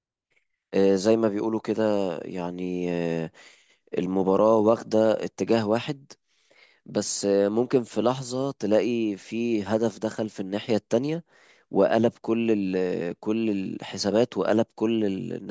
آه، زي ما بيقولوا كده يعني آه، المباراة واخدة اتجاه واحد بس ممكن في لحظة تلاقي في هدف دخل في الناحية التانية وقلب كل ال كل الحسابات وقلب كل